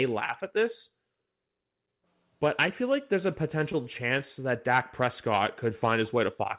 laugh at this, but I feel like there's a potential chance that Dak Prescott could find his way to Foxborough.